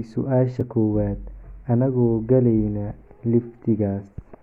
su'aasha koowaad anagoo galeyna liftigaas."